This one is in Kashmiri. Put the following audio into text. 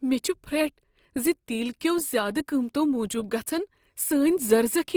مےٚ چھُ پھرٛٹھ ز تیل کٮ۪و زیادٕ قۭمتو موجب گژھن سانۍ زرٕ ذخیرٕ